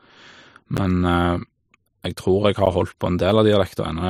Men jeg tror jeg har holdt på en del av dialekten ennå,